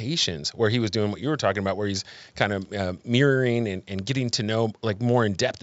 consultations, where he was doing what you were talking about, where he's kind of uh, mirroring and, and getting to know like more in depth